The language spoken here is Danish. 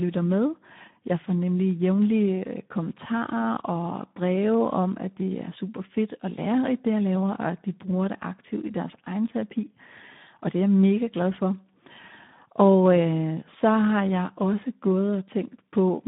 lytter med. Jeg får nemlig jævnlige øh, kommentarer og breve om, at det er super fedt og lærerigt, det jeg laver, og at de bruger det aktivt i deres egen terapi. Og det er jeg mega glad for. Og øh, så har jeg også gået og tænkt på